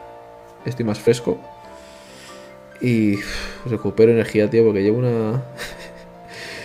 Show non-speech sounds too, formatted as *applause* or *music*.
Estoy más fresco. Y recupero energía, tío, porque llevo una... *laughs*